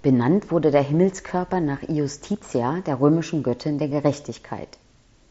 Benannt wurde der Himmelskörper nach Iustitia, der römischen Göttin der Gerechtigkeit.